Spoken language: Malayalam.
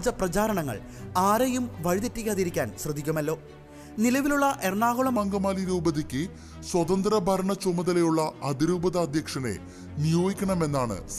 പ്രചാരണങ്ങൾ ആരെയും വഴിതെറ്റിക്കാതിരിക്കാൻ ശ്രദ്ധിക്കുമല്ലോ നിലവിലുള്ള എറണാകുളം അങ്കമാലി രൂപതയ്ക്ക് സ്വതന്ത്ര ഭരണ ചുമതലയുള്ള അതിരൂപത അധ്യക്ഷനെ നിയോഗിക്കണമെന്നാണ്